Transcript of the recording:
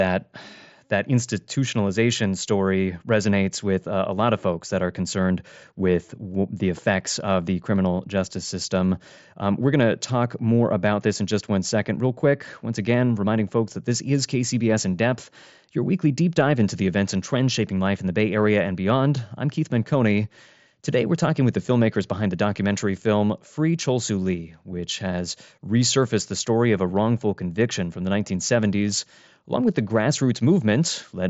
that that institutionalization story resonates with uh, a lot of folks that are concerned with w- the effects of the criminal justice system. Um, we're going to talk more about this in just one second. Real quick, once again, reminding folks that this is KCBS in depth. Your weekly deep dive into the events and trends shaping life in the Bay Area and beyond. I'm Keith Menconi. Today, we're talking with the filmmakers behind the documentary film Free Chol Soo Lee, which has resurfaced the story of a wrongful conviction from the 1970s along with the grassroots movement, led